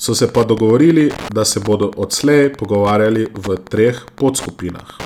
So se pa dogovorili, da se bodo odslej pogovarjali v treh podskupinah.